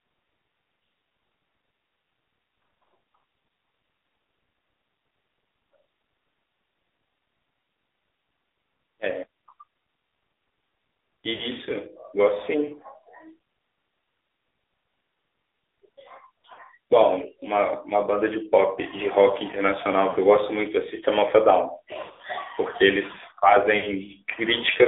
Isso, gosto sim. Bom, uma, uma banda de pop, de rock internacional eu gosto muito é System of a Down. porque eles fazem críticas